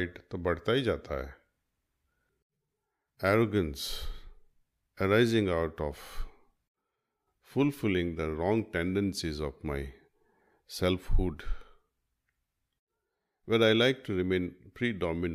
तो बढ़ता ही जाता है arrogance arising out of fulfilling the wrong tendencies of my selfhood where I like to remain pre